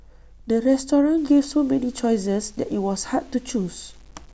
the restaurant gave so many choices that IT was hard to choose